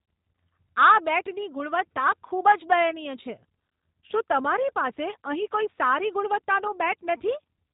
આ બેટની ગુણવત્તા ખૂબ જ દયનીય છે. શું તમારી પાસે અહીં કોઈ સારી ગુણવત્તાનું બેટ નથી?